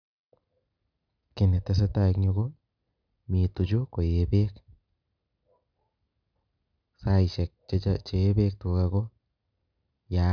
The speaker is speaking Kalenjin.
Ki netesetai en yu komi tuka koee bek ako saishek chee bek ko sait